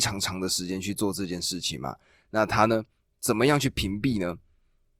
常长的时间去做这件事情嘛。那他呢，怎么样去屏蔽呢？